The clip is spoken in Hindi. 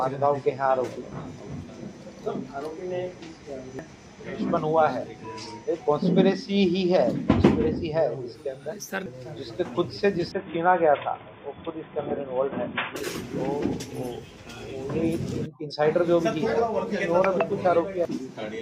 हैं आरोपी दुश्मन हुआ है एक कॉन्स्पिरेसी ही है कॉन्स्पिरेसी है इसके अंदर जिसके खुद से जिससे छीना गया था वो खुद इसके अंदर इन्वॉल्व है तो वो वो इंसाइडर जो भी है और अभी कुछ आरोपी है